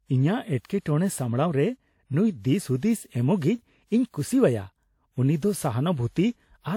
ᱤᱧᱟᱹᱜ ᱮᱴᱠᱮᱴᱚᱲᱮ ᱥᱟᱢᱲᱟᱣᱨᱮ ᱱᱩᱭ ᱫᱤᱥᱼᱦᱩᱫᱤᱥ ᱮᱢᱚᱜᱤᱡ ᱤᱧ ᱠᱩᱥᱤᱣᱟᱭᱟ ᱾ ᱩᱱᱤ ᱫᱚ ᱥᱚᱦᱟᱱᱩᱵᱷᱩᱛᱤ ᱟᱨ